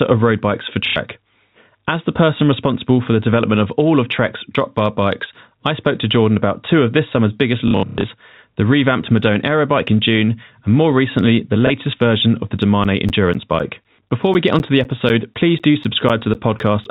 of Road Bikes for Trek. As the person responsible for the development of all of Trek's drop bar bikes, I spoke to Jordan about two of this summer's biggest launches the revamped Madone Aerobike in June, and more recently, the latest version of the Domane Endurance bike. Before we get onto the episode, please do subscribe to the podcast